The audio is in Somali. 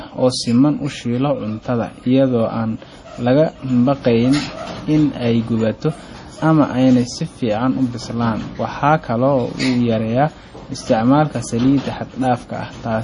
ah oo fudud o shilo cuntadha iyadho an laga baqeyn in ee guwato ama ena si fican u bislan, waxaa kalo u yareya isticmalka salida xagdafka ah tasi